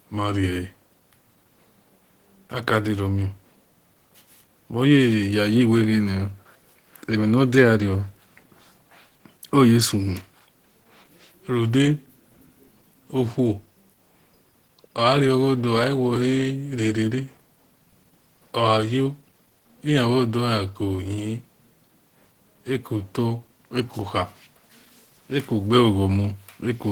nima rie akadirio mion monye yayi weghe emhi no diario-oye-sunu runda okhuo ogha rio-gha dor awel nor re-re-re- because ogha yo iyan bhor dole gha ko yin eko khai eko gbe lo gho mon eko